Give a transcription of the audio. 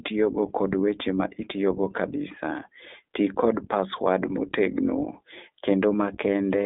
itiyo go kod weche ma itiyo go kabisa tii kod paswad motegno kendo makende